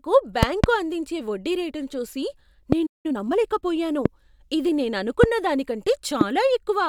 Bank అందించే వడ్డీ రేటును చూసి నేను నమ్మలేకపోయాను! ఇది నేననుకున్న దానికంటే చాలా ఎక్కువ!